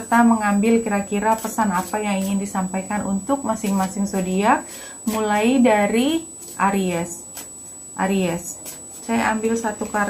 serta mengambil kira-kira pesan apa yang ingin disampaikan untuk masing-masing zodiak, mulai dari Aries. Aries. Saya ambil satu